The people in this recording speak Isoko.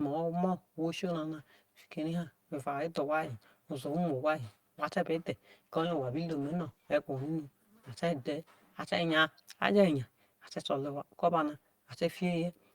me̠ omo̠ ohwo tionana eri ha eva dhe̠ owhai hi ozo̠ mu owhai hi wha te̠ be dhe̠ ko̠ ye wha bi lo une̠ no e̠gwo ri no a ta dhe̠ a te nya a je nya a te to̠lo̠ ukoba na a te fieye̠